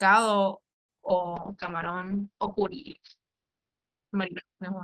pescado o camarón o curiles. Marinado, tenemos